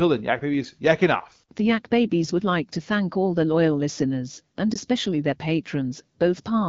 then, Yak Babies, yakking off. The Yak Babies would like to thank all the loyal listeners, and especially their patrons, both past